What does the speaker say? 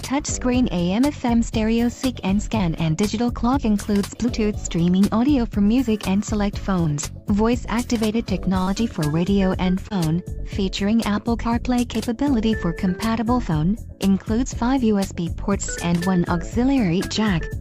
touchscreen AM FM stereo seek and scan and digital clock includes Bluetooth streaming audio for music and select phones voice-activated technology for radio and phone, featuring Apple CarPlay capability for compatible phone, includes 5 USB ports and 1 auxiliary jack,